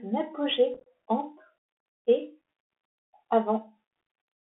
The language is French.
son apogée entre et av.